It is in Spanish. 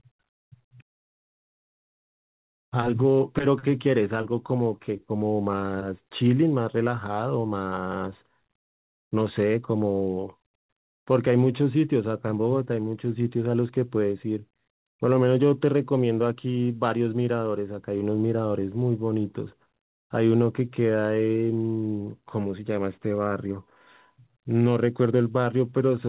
Algo, pero ¿qué quieres? Algo como que, como más chilling, más relajado, más, no sé, como Porque hay muchos sitios, acá en Bogotá hay muchos sitios a los que puedes ir. Por lo menos yo te recomiendo aquí varios miradores. Acá hay unos miradores muy bonitos. Hay uno que queda en, ¿cómo se llama este barrio? No recuerdo el barrio, pero eso